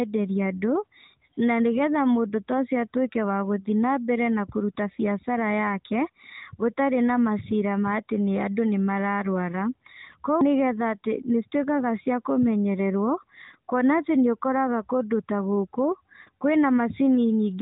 nĩmakwenderia andũ, na nĩgetha mũndũ ta ũcio atuĩke wa gũthi nambere na kũruta biacara yake, gũtarĩ na macira ma atĩ nĩandũ nĩmararwara, koguo nĩgetha atĩ nĩcituĩkaga cia kũmenyererwo, kuona atĩ nĩũkoraga kũndũ ta gũkũ, kwĩna macini nyingĩ